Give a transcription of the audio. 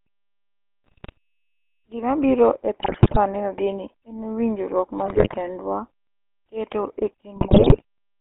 Gima biro e pacha ka aneno gini en winjruok ma jotendwa keto e kindgi